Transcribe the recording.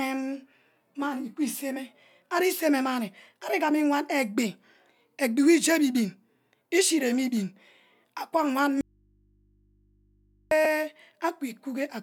mangeh mani iku isemeh, ari isemeh mani, ari gana iwan egbi, egbi wor ije ebi-bin, ishi remi ebin aku awan ehh- aku iku-ke,